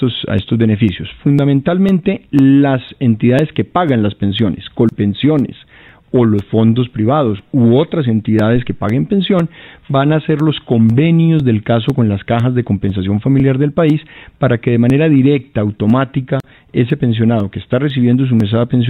a estos beneficios? Fundamentalmente las entidades que pagan las pensiones, colpensiones o los fondos privados u otras entidades que paguen pensión van a hacer los convenios del caso con las cajas de compensación familiar del país para que de manera directa, automática, ese pensionado que está recibiendo su mesada